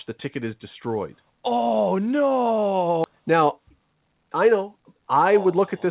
The ticket is destroyed. Oh, no. Now, I know I would look at this